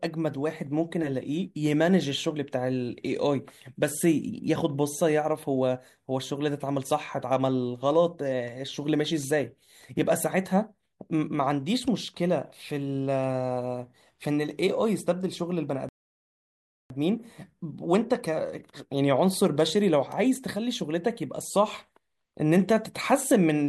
أجمد واحد ممكن ألاقيه يمانج الشغل بتاع ال AI بس ياخد بصة يعرف هو هو الشغل ده اتعمل صح اتعمل غلط آه، الشغل ماشي إزاي يبقى ساعتها م- ما عنديش مشكلة في ال في إن ال AI يستبدل شغل البني آدمين وأنت ك يعني عنصر بشري لو عايز تخلي شغلتك يبقى الصح إن أنت تتحسن من